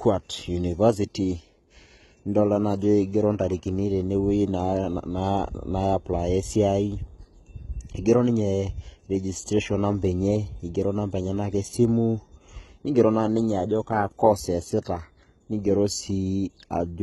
university nidolta naa ajo igero ntarikini tenewuei naa naa aiplaya esiai , eigero ninye registration number enye , igero inamba enyenak esimu ,ngero naa ninye ajo kaa course easita , nigero sii